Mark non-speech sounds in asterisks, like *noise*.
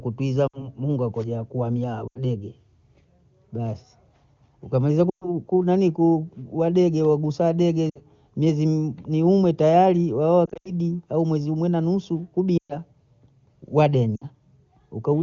kutuiza *hesitation* mungo akolya kuamyaa wadebe, basi ukamwiza *hesitation* wadege wagusa bege, miezi *hesitation* miumwe tayari wa wakaidi, au mwezi umwe na nusu kubinda, wadenya